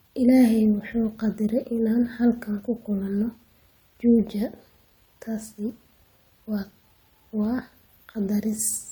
Illahay wuxu qadaraay inaan halkan kuu kulano Juja, taasi waa qadartiisa.